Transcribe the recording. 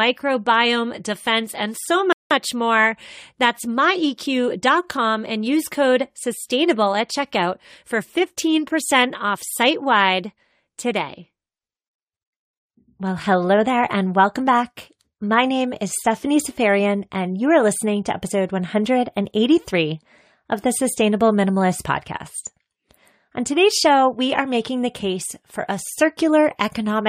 microbiome defense and so much more. That's myeq.com and use code sustainable at checkout for 15% off site wide today. Well, hello there and welcome back. My name is Stephanie Seferian, and you are listening to episode 183 of the Sustainable Minimalist Podcast. On today's show, we are making the case for a circular economic